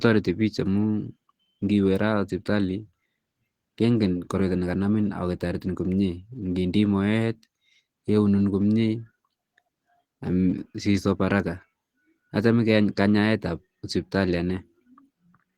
kotariti pich amu ngiwe raa sipitali kengen koroito ne kanamin aketariin komye, ngindii moet keunum komye si sop haraka, achame kanyayet ap sipitali ane